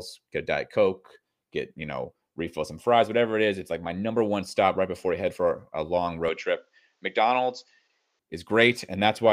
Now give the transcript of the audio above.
get a Diet Coke, get, you know, refill some fries, whatever it is. It's like my number one stop right before you head for a long road trip. McDonald's is great, and that's why